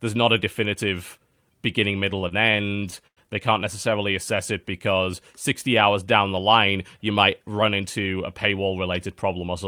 there's not a definitive beginning, middle, and end. They can't necessarily assess it because 60 hours down the line, you might run into a paywall related problem or